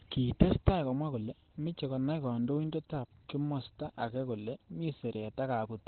Kitestai komwa kole meche konai kandoindet ab kimosta ake kole mi siret ak kabutete.